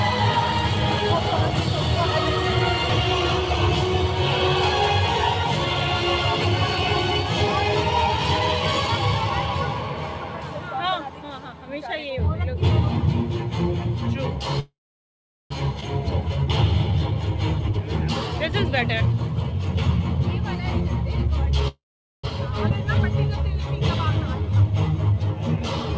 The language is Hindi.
sweater